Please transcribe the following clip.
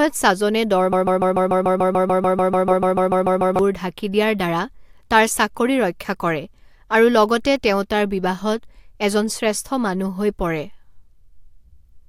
ছাজনে দৰমহা ভুলবোৰ ঢাকি দিয়াৰ দ্বাৰা তাৰ চাকৰি ৰক্ষা কৰে আৰু লগতে তেওঁ তাৰ বিবাহত এজন শ্ৰেষ্ঠ মানুহ হৈ পৰে।